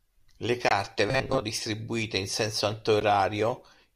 Le carte vengono distribuite in senso antiorario e